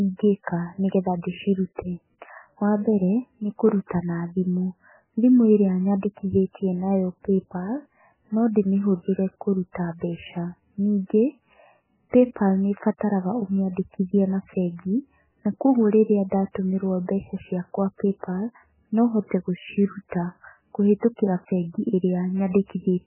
ingĩka nĩgetha ndĩcirute; wambere nĩ kũruta na thimũ. Thimũ ĩrĩa nyandĩkithĩtie nayo Paypal, no ndĩmĩhũthĩre kũruta mbeca. Ningĩ Paypal nĩ ĩbataraga ũmĩandĩkithie na bengi, na kogwo rĩrĩa ndatũmĩrwo mbeca ciakwa Paypal, no hote gũciruta kũhĩtũkĩra bengi ĩrĩa nyandĩkithĩtie